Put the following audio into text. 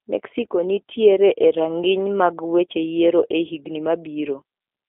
Mexico ni tiere e ranginy mag weche yiero ehigni mabiro